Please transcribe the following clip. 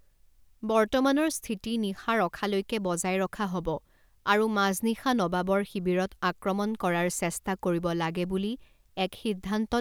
বৰ্তমানৰ স্থিতি নিশা ৰখালৈকে বজাই ৰখা হ'ব আৰু মাজনিশা নবাবৰ শিবিৰত আক্ৰমণ কৰাৰ চেষ্টা কৰিব লাগে বুলি এক সিদ্ধান্তত